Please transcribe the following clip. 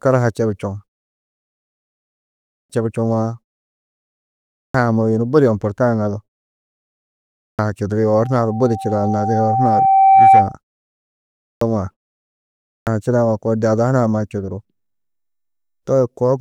karaha čebu čoŋ, čebu čoŋã, karaha-ã muro yunu budi umportã ŋadu karaha-ã čuduri oor hunã du budi čidaa, ŋadu oor hunã du gûrso-ã čoŋã, ha čidawo koo di de ada hunã ha mannu čudurú, toi a koo